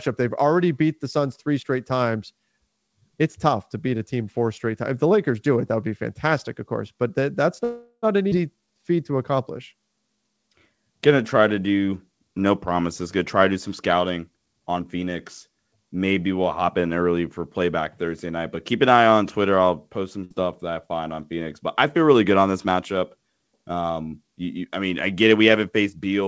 They've already beat the Suns three straight times. It's tough to beat a team four straight times. If the Lakers do it, that would be fantastic, of course, but th- that's not an easy feat to accomplish. Gonna try to do no promises. Gonna try to do some scouting on Phoenix maybe we'll hop in early for playback Thursday night. But keep an eye on Twitter. I'll post some stuff that I find on Phoenix. But I feel really good on this matchup. Um, you, you, I mean, I get it. We haven't faced Beal